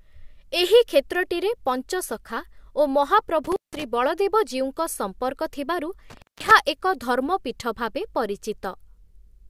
ଏହି କ୍ଷେତ୍ରଟିରେ ପଞ୍ଚସଖା ଓ ମହାପ୍ରଭୁ ଶ୍ରୀବଳଦେବଜୀଉଙ୍କ ସମ୍ପର୍କ ଥିବାରୁ ଏହା ଏକ ଧର୍ମପୀଠ ଭାବେ ପରିଚିତ ।